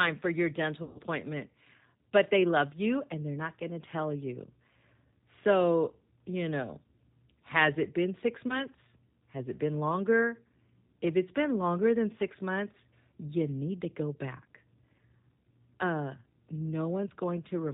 for your dental appointment but they love you and they're not going to tell you so you know has it been 6 months has it been longer if it's been longer than six months, you need to go back. Uh, no one's going to